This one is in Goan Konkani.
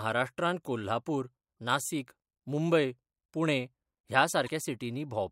महाराष्ट्रान कोल्हापूर, नासीक, मुंबई, पुणे, ह्या सारक्या सिटीनी